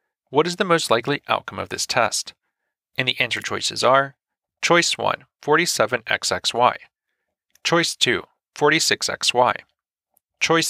What is the most likely outcome of this test? And the answer choices are Choice 1, 47XXY. Choice 2, 46XY. Choice